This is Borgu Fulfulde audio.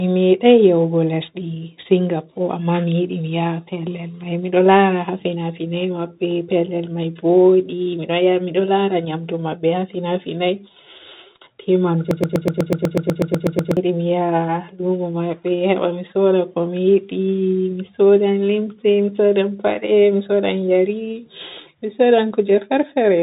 Mi me day yahugo lesdi Singapor amma mi yiɗi mi ya pellel may. Miɗo laara haa fina finay maɓɓepellel may voodi, mi ɗo ya-miɗo laara nyamdu maɓɓehaa fina finai taman yiɗi mi ya luumu maɓɓeheba mi sooda ko mi yiidi, soodan limse, mi soodan pade, mi soodan yeri, mi soodan kuje fer fere.